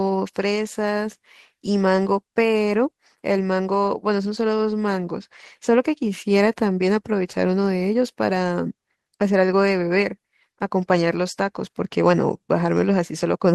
fresas y mango, pero el mango, bueno, son solo dos mangos, solo que quisiera también aprovechar uno de ellos para hacer algo de beber, acompañar los tacos, porque bueno, bajármelos así solo con